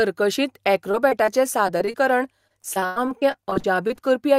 सर्कशींत यॅक्रोबॅटाचें सादरीकरण सामकें अजापित करपी